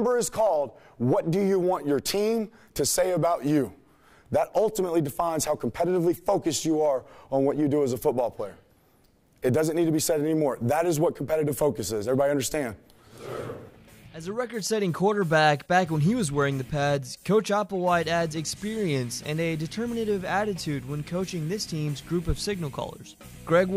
is called, what do you want your team to say about you? That ultimately defines how competitively focused you are on what you do as a football player. It doesn't need to be said anymore. That is what competitive focus is. Everybody understand? As a record setting quarterback, back when he was wearing the pads, Coach Applewhite adds experience and a determinative attitude when coaching this team's group of signal callers. Greg